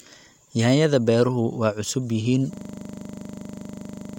Yaanyada beeruhu waa cusub yihiin